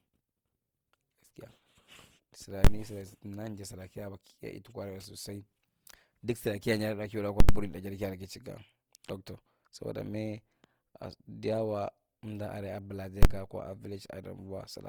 gaskia sura nai sura nigan jasura kia bara nigan itikwa ko wi sosai duk sira kianjaavigi kurgan duk sura kiwi ita chiku doctor soboda maa diyawa emdula ka area akwa buladeka akwa village a dambuwa sulaa